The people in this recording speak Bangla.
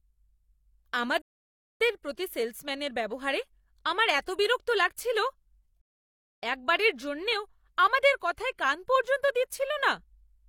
আমাদের প্রতি সেলসম্যানের ব্যবহারে আমার এত বিরক্ত লাগছিল! একবারের জন্যও আমাদের কথায় কান পর্যন্ত দিচ্ছিল না!